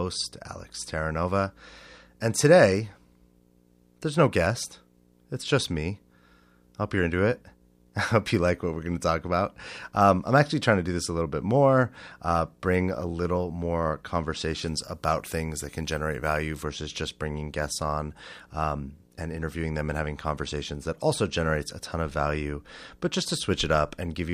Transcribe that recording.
host, Alex Terranova. And today, there's no guest, it's just me. I hope you're into it. I hope you like what we're going to talk about. Um, I'm actually trying to do this a little bit more, uh, bring a little more conversations about things that can generate value versus just bringing guests on. Um, and interviewing them and having conversations that also generates a ton of value, but just to switch it up and give